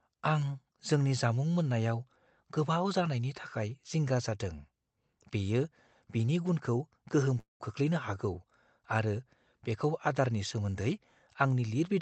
आं जोंनि जामुं मोननायाव गोबाव जानायनि थाखाय जिंगा जादों। बेयो बिनि गुनखौ गोहोम खोख्लैनो हागौ आरो बेखौ आदारनि सोमोन्दै आंनि लिरबिदांआव